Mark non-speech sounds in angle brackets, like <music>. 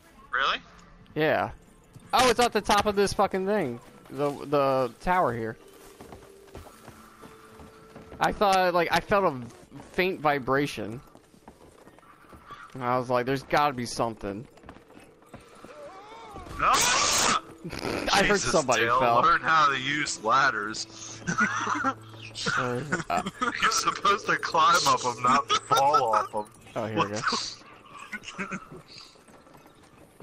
Really? Yeah. Oh, it's at the top of this fucking thing. The the tower here. I thought, like, I felt a faint vibration. And I was like, there's gotta be something. No! <laughs> I Jesus, heard somebody Dale, fell. Learn how to use ladders. <laughs> <laughs> You're supposed to climb up them, not fall off them. Oh, here what we go.